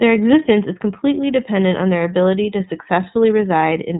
Their existence is completely dependent on their ability to successfully reside in